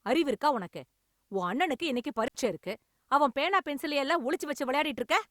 அறிவு இருக்கா உனக்கு? உன் அண்ணனுக்கு இன்னைக்கு பரிட்ச இருக்கு. அவன் பேனா, பென்சிலையெல்லாம் ஒளிச்சு வெச்சு விளையாடிட்டு இருக்க!